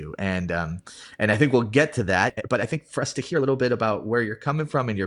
do, and um, and I think we'll get to that. but I think for us to hear a little bit about where you're coming from and your